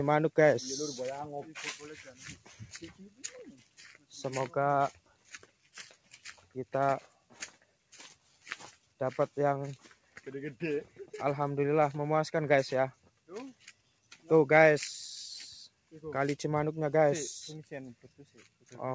Cimanuk guys iya, semoga kita dapat yang gede-gede alhamdulillah memuaskan guys ya tuh guys kali Cimanuknya guys